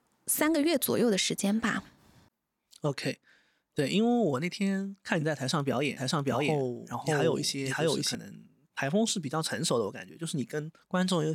三个月左右的时间吧。OK，对，因为我那天看你在台上表演。然后你还有一些就是可能台风是比较成熟的，我感觉就是你跟观众有一